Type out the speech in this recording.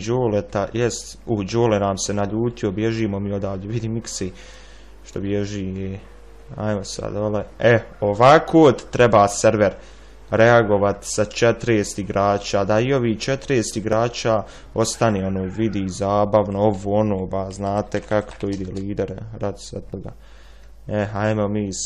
Đoleta, jes, u, Đole nam se naljutio, bježimo mi odavde, vidi Miksi, što bježi, ajmo sad dole, e, ovako treba server reagovat sa 40 igrača, da i ovi 40 igrača ostane ono, vidi zabavno, ovo ono, ba, znate kako to ide lidere, rad sad toga. E, hajmo mi